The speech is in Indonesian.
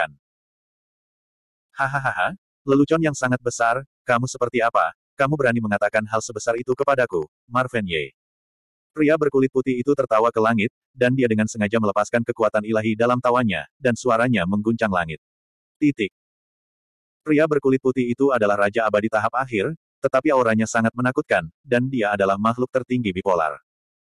Hahaha, lelucon yang sangat besar, kamu seperti apa? Kamu berani mengatakan hal sebesar itu kepadaku, Marvin Ye. Pria berkulit putih itu tertawa ke langit, dan dia dengan sengaja melepaskan kekuatan ilahi dalam tawanya, dan suaranya mengguncang langit. Titik. Pria berkulit putih itu adalah Raja Abadi tahap akhir, tetapi auranya sangat menakutkan, dan dia adalah makhluk tertinggi bipolar.